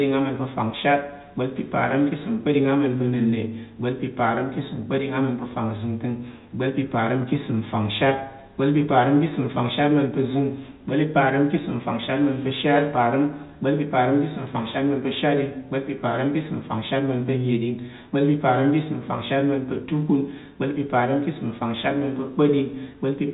ama̱n pa̱ afangshat. ìgbá̱l ka̱ ìsəm kpa̱ɗing ama̱n pa̱ anənna̱. ìgbá̱l ka̱ ìsəm kpa̱ɗing afangzəngtəng. ìgbá̱l ka̱ ìsəm fangshat. ìgbá̱l ka̱ ìsəm fangshat ama̱n pa̱ azəng. ìgbá̱l ka̱ ìsəm fangshat ama̱n pa̱ apar. ìgbá̱l ka̱ ìsəm fangshat ama̱n pa̱ ashatɗing. ìgbá̱l ka̱ ìsəm fangshat ama̱n pa̱ anəɗing. ìgbá̱l ka̱ ìsəm fangshat ama̱n pa̱ atukun. ìgba̱l pa̱ parəm ka̱ ìsəm fangshatama̱n pa̱ akpa̱ɗing. ìgba̱l pa̱